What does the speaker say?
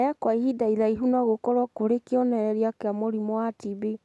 Kũhaya kwa ihinda iraihu nogũkorwo kũrĩ kĩonererĩa kĩa mũrimũ wa TB